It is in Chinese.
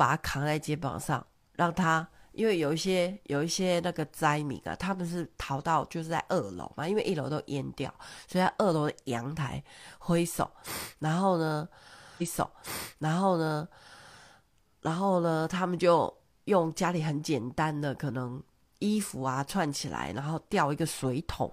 把它扛在肩膀上，让它。因为有一些有一些那个灾民啊，他们是逃到就是在二楼嘛，因为一楼都淹掉，所以在二楼的阳台挥手，然后呢，然后呢，他们就用家里很简单的可能衣服啊串起来，然后吊一个水桶